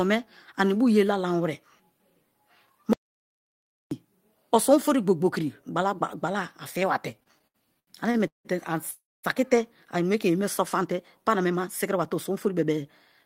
me ani ibu ye lalamere diki oso̱n ofori gbokiri gbala gbala-gbala, gbala afiba te. Ane miete a sakite a mie ke yeme so famte pani ame-ema sikiri te oso̱n ofori bebe-e,